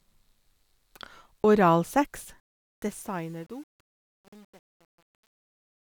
Oralsex, designerdop, vendettabloggere og